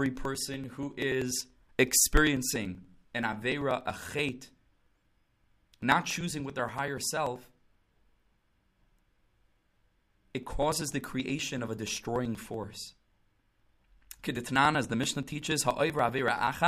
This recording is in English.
person who is experiencing an Avera, a not choosing with our higher self, it causes the creation of a destroying force. Keditnan, as the Mishnah teaches, Ha'oivra Avera Achas,